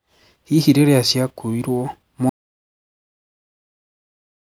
Hihi, riria ciakuikrwo ciekaga?